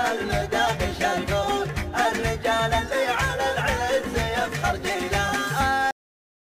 الرجال اللي على العز يفخر جيلها